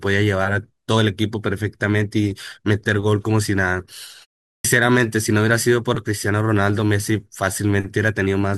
podía llevar a todo el equipo perfectamente y meter gol como si nada. Sinceramente, si no hubiera sido por Cristiano Ronaldo, Messi fácilmente hubiera tenido más,